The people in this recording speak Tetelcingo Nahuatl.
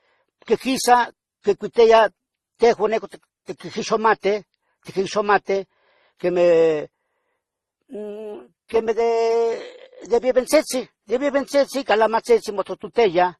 quisa quicuitih teju neco quinxomatih itquinxomateh quemeh de veventzitzin calamatzitzin motototiah